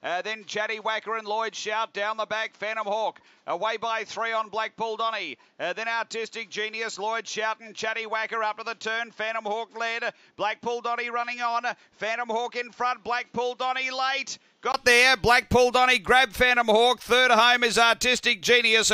Uh, then Chatty Wacker and Lloyd Shout down the back. Phantom Hawk away by three on Blackpool Donny. Uh, then Artistic Genius, Lloyd Shout and Chatty Wacker up to the turn. Phantom Hawk led. Blackpool Donny running on. Phantom Hawk in front. Blackpool Donny late. Got there. Blackpool Donny grab Phantom Hawk. Third home is Artistic Genius